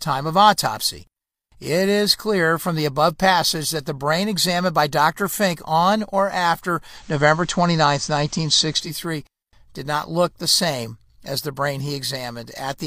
time of autopsy. It is clear from the above passage that the brain examined by Dr. Finck on or after November 29, 1963, did not look the same as the brain he examined at the